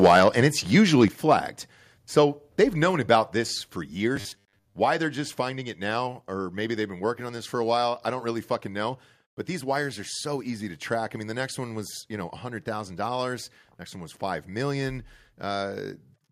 while and it's usually flagged. So they've known about this for years. Why they're just finding it now, or maybe they've been working on this for a while, I don't really fucking know. But these wires are so easy to track. I mean, the next one was, you know, $100,000. Next one was $5 million. Uh,